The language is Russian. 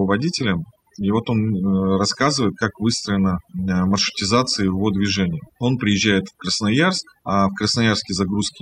водителя, и вот он э, рассказывает, как выстроена э, маршрутизация его движения. Он приезжает в Красноярск, а в Красноярске загрузки